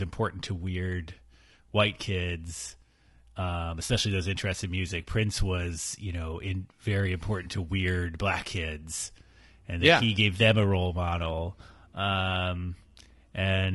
important to weird white kids. Um, especially those interested in music. Prince was, you know, in, very important to weird black kids, and that yeah. he gave them a role model. Um, and